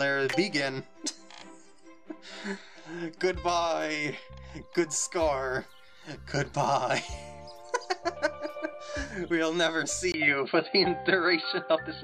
vegan. Goodbye, good score. Goodbye. We'll never see you for the duration of this